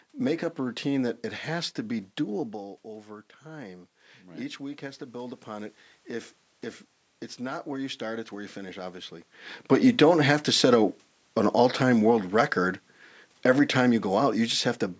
make up a routine that it has to be doable over time. Right. Each week has to build upon it. If if it's not where you start, it's where you finish, obviously. But you don't have to set a an all time world record every time you go out. You just have to